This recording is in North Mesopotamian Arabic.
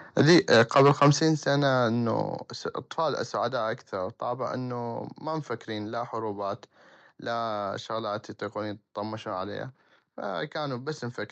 قبل خمسين سنة انو اطفال سعداء اكثغ طابع انو ما مفكرين لا حروبات لا شغلات يطيقون يطمشون عليها فكانو بس مفكرين